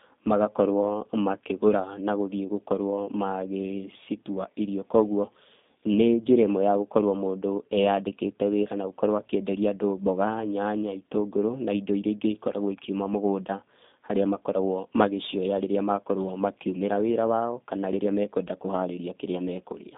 magakorwo makĩgũra na gũthiĩ gũkorwo magĩcitua irio, koguo nĩ njĩra ĩmwe ya gũkorwo mũndũ eyandĩkĩte wĩra na gũkorwo akĩenderia andũ mboga, nyanya, itũngũrũ na indo iria ingĩ ikoragũo ikiuma mũgũnda harĩa makoragũo magĩcioya rĩrĩa makorwo makiumĩra wĩra wao kana rĩrĩa mekũenda kũharĩria kĩrĩa mekũrĩa.